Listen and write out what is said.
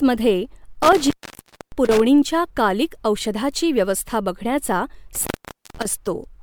पुरवणींच्या कालिक औषधाची व्यवस्था बघण्याचा असतो.